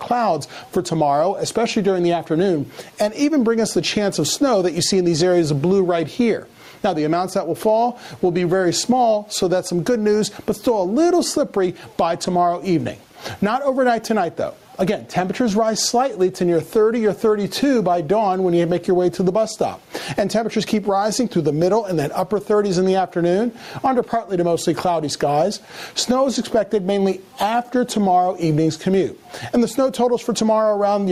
clouds for tomorrow, especially during the afternoon, and even bring us the chance of snow that you see in these areas of blue right here. Now, the amounts that will fall will be very small, so that's some good news, but still a little slippery by tomorrow evening. Not overnight tonight, though. Again, temperatures rise slightly to near 30 or 32 by dawn when you make your way to the bus stop. And temperatures keep rising through the middle and then upper 30s in the afternoon under partly to mostly cloudy skies. Snow is expected mainly after tomorrow evening's commute. And the snow totals for tomorrow around